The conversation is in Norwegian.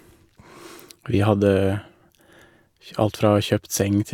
Vi hadde kj alt fra å kjøpt seng